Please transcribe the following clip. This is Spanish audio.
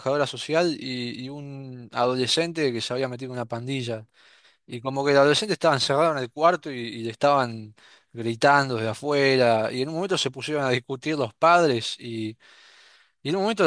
trabajadora social y, y un adolescente que se había metido en una pandilla. Y como que el adolescente estaba encerrado en el cuarto y, y le estaban gritando desde afuera. Y en un momento se pusieron a discutir los padres y en un momento